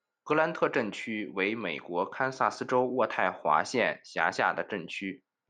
格兰特镇区为美国堪萨斯州渥太华县辖下的镇区。